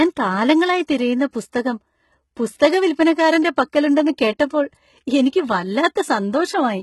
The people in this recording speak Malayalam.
ഞാൻ കാലങ്ങളായി തിരയുന്ന പുസ്തകം പുസ്തക വിൽപ്പനക്കാരന്‍റെ പക്കലുണ്ടെന്ന് കേട്ടപ്പോൾ എനിക്ക് വല്ലാത്ത സന്തോഷമായി .